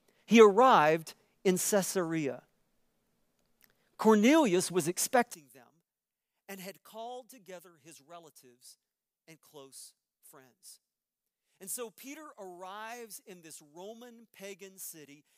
he arrived in Caesarea. Cornelius was expecting them and had called together his relatives and close friends. And so Peter arrives in this Roman pagan city